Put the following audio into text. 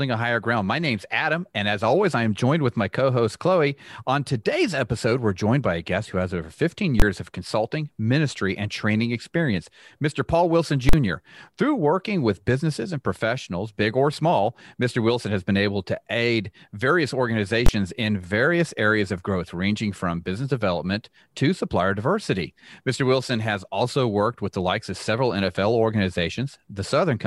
a Higher Ground. My name's Adam, and as always, I am joined with my co host, Chloe. On today's episode, we're joined by a guest who has over 15 years of consulting, ministry, and training experience, Mr. Paul Wilson Jr. Through working with businesses and professionals, big or small, Mr. Wilson has been able to aid various organizations in various areas of growth, ranging from business development to supplier diversity. Mr. Wilson has also worked with the likes of several NFL organizations the Southern